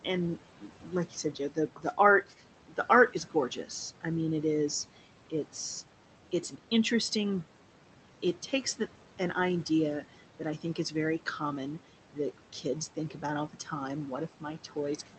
and like you said, Joe, the the art the art is gorgeous. I mean, it is it's it's an interesting. It takes the an idea that I think is very common that kids think about all the time. What if my toys could come to